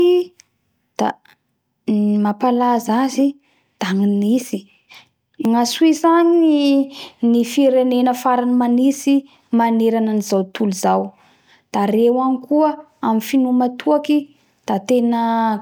i da ny mapalaza azy da gny nitsy gna Suisa agny ny firenena farany manitsy manerana zao totolo zao da reo agny koa amy finoma toaky da tena